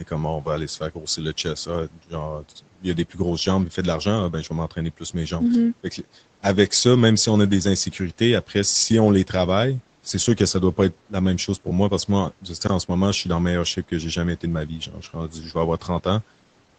est comme, ah, on va aller se faire grossir le chest. Ah, genre, lui, il a des plus grosses jambes, il fait de l'argent, ah, ben je vais m'entraîner plus mes jambes. Mm-hmm. Fait que, avec ça, même si on a des insécurités, après, si on les travaille, c'est sûr que ça doit pas être la même chose pour moi parce que moi, en ce moment, je suis dans le meilleur shape que j'ai jamais été de ma vie. Genre, je, je vais avoir 30 ans,